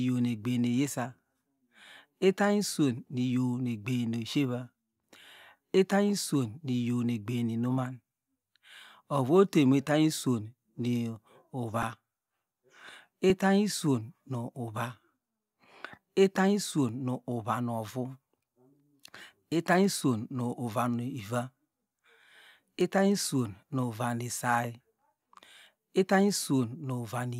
iyow nu egbein nu iyisa itany iswon nu egbein nu ishieva itany iswon nu iyow negbein nu inuman ovu ote mu itany iswon nu uva itany uswon nu uva itany iswon nu uva novu itany iswon nu uva niva itany iswon nu ina ni isay itany iswon nu uva ni